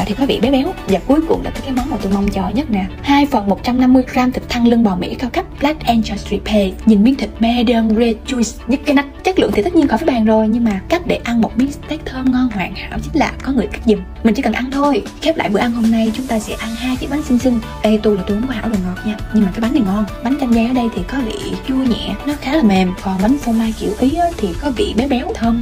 thì có vị béo béo Và cuối cùng là cái món mà tôi mong chờ nhất nè hai phần 150g thịt thăn lưng bò Mỹ cao cấp Black Angus Repair Nhìn miếng thịt medium red juice nhất cái nách chất lượng thì tất nhiên khỏi phải bàn rồi Nhưng mà cách để ăn một miếng steak thơm ngon hoàn hảo Chính là có người cắt giùm Mình chỉ cần ăn thôi Khép lại bữa ăn hôm nay chúng ta sẽ ăn hai chiếc bánh xinh xinh Ê tôi là tôi muốn có hảo đồ ngọt nha Nhưng mà cái bánh này ngon Bánh canh dây ở đây thì có vị chua nhẹ Nó khá là mềm Còn bánh phô mai kiểu ý á, thì có vị béo béo thơm